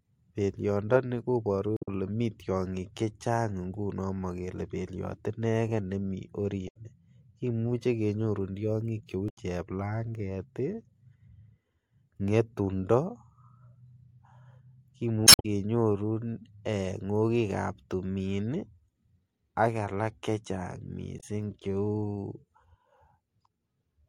belyondoni koboru kole mii tyogik chechang ngunii ngunon, mokele belyot inegen nemii orini, kimuche kenyorun tyogik che uu cheplanget ii, ngetundo, kimuche kenyorun ngokikab timin ii ak alak chechang missing che uu